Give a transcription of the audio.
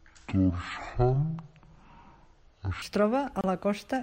Tórshavn es troba a la costa